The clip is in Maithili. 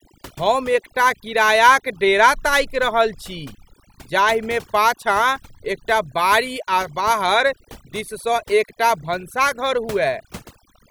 हम एक टा किरायाक डेरा ताकि रहल छी जाहिमे पाछाँ एक टा बाड़ी आ बाहर दिससँ एक टा भनसाघर हुअय।